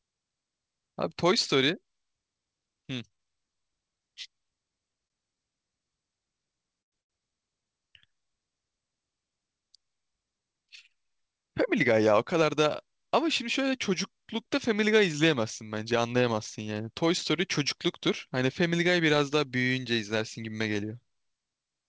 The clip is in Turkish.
Abi Toy Story. Hı. Family Guy ya o kadar da ama şimdi şöyle çocuklukta Family Guy izleyemezsin bence anlayamazsın yani. Toy Story çocukluktur. Hani Family Guy biraz daha büyüyünce izlersin gibime geliyor.